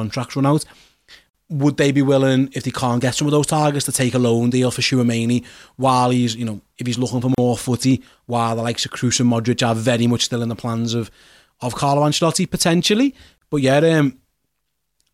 contracts run out would they be willing, if they can't get some of those targets, to take a loan deal for Tchouameni while he's, you know, if he's looking for more footy, while the likes of Kroos and Modric are very much still in the plans of of Carlo Ancelotti potentially. But yeah, um,